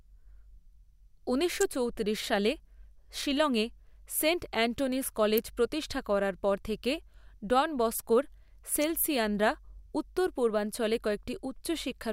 ঊনিশশো চৌত্রিশ সালে শিলংয়ে সেন্ট এন্ঠনিজ কলেজ প্রতিষ্ঠা করার পর থেকে ডন বস্কোর সেলসিয়ানরা উত্তর পূর্বাঞ্চলে কয়েকটি উচ্চ শিক্ষার